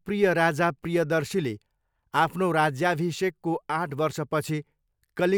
प्रिय राजा प्रियदर्शीले आफ्नो राज्याभिषेकको आठ वर्षपछि